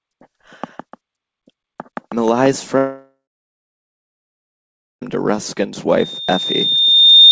Millais's him to Ruskin's wife Effie.